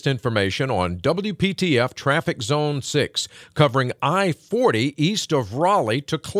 information on WPTF Traffic Zone 6, covering I 40 east of Raleigh to